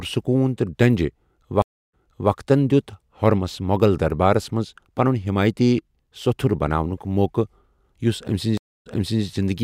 پُرسُکوٗن تہٕ ڈنٛجہِ وقتن دیُت خُرمس مغل دربارس منٛز پنُن حیمایتی سو٘تھٗر بناونُک موقعہٕ، یُس أمہِ سٕنٛزِ زِنٛدگی